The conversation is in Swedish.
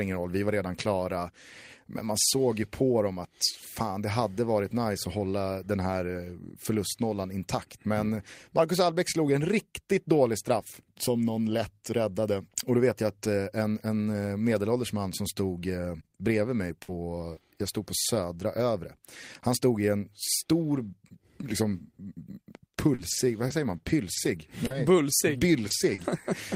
ingen roll, vi var redan klara men man såg ju på dem att fan det hade varit nice att hålla den här eh, förlustnollan intakt. Men mm. Marcus Albeck slog en riktigt dålig straff som någon lätt räddade. Och då vet jag att eh, en, en eh, medelålders man som stod bredvid mig på, jag stod på södra övre. Han stod i en stor, liksom pulsig, vad säger man, pylsig? Nej, Bulsig. Bylsig.